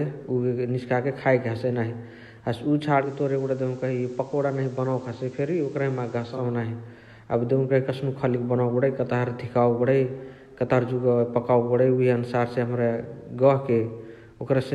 उ निस्काके खाएके हसइ नाही । हसे उ छाणके तोर एगुणा देउकही पकोणा नहिया बनावके हसइ फेरी ओकरहिमा गहसाहु नाही । एबे देउकही कसनुक खालीक बनवके बणइ कतहार धिकवके बणइ कतहर जुग पकावके बणइ उहे अनुसारसे हमरा गहके ओकरसे